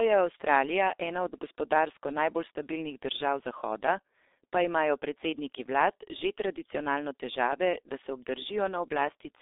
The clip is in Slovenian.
je Avstralija ena od gospodarsko najbolj stabilnih držav Zahoda, pa imajo predsedniki vlad že tradicionalno težave, da se obdržijo na oblasti